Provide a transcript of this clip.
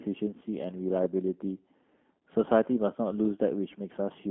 efficiency and reliability society must not lose that which makes us